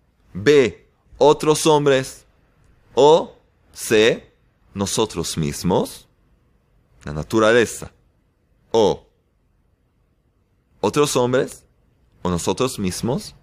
B. otros hombres o se nosotros mismos, la naturaleza, o otros hombres, o nosotros mismos,